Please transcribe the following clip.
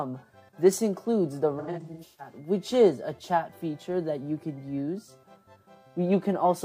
This includes the random chat, which is a chat feature that you can use. You can also